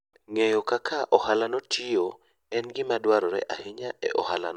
Ng'eyo kaka ohalano tiyo en gima dwarore ahinya e ohalano.